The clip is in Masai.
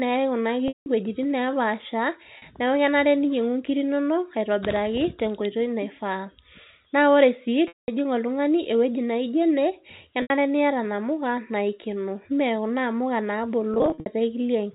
neyai kuna kiri wuejitin neepaasha neaku kenare niyieng'u nkiri inono aitobiraki tenkoitoi naifaa. Naa oree sii tenijing' oltungani ewueji naijo ene, kenare niyata namuka naikeno, mee kuna amuka naabolo metaaikilio